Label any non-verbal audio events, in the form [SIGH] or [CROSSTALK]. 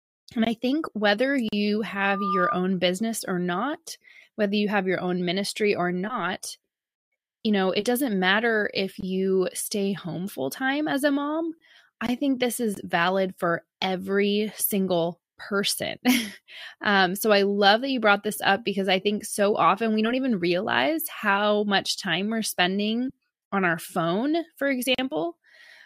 And I think whether you have your own business or not, whether you have your own ministry or not, you know, it doesn't matter if you stay home full time as a mom. I think this is valid for every single person. [LAUGHS] um, so I love that you brought this up because I think so often we don't even realize how much time we're spending on our phone, for example.